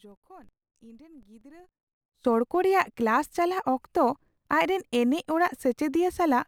ᱡᱚᱠᱷᱚᱱ, ᱤᱧᱨᱮᱱ ᱜᱤᱫᱽᱨᱟᱹ ᱥᱚᱲᱠᱚ ᱨᱮᱭᱟᱜ ᱠᱞᱟᱥ ᱪᱟᱞᱟᱜ ᱚᱠᱛᱚ ᱟᱡ ᱨᱮᱱ ᱮᱱᱮᱡ ᱚᱲᱟᱜ ᱥᱮᱪᱮᱫᱤᱭᱟᱹ ᱥᱟᱞᱟᱜ